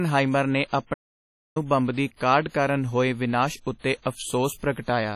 Oppenheimer ਨੇ ਆਪਣੇ bomb ਦੀ ਕਾਢ ਕਾਰਨ ਹੋਏ ਵਿਨਾਸ਼ ਉੱਤੇ ਅਫ਼ਸੋਸ ਪ੍ਰਗਟਾਇਆ।